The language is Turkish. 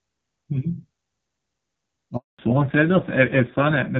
soğan sevdası e- efsane.